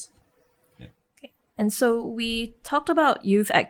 Yeah. Okay. And so we talked about youth